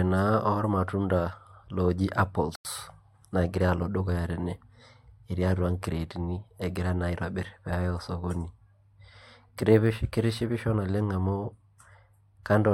naa ormatunda ooji apples nagira alo dukuya tene etii atua nkireetini egirai naa aitobirr pee eyai osokoni, kitishipisho naleng' amu kando